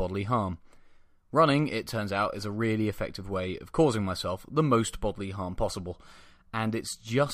bodily harm, Running, it turns out, is a really effective way of causing myself the most bodily harm possible, and it's just